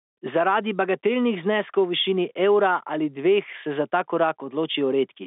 Zaradi bagatelnih zneskov v višini evra ali dveh se za ta korak odločijo redki.